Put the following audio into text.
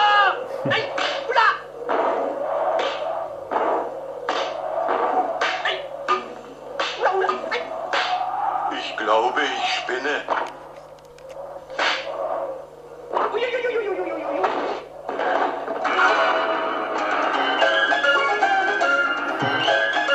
Ich glaube, ich spinne.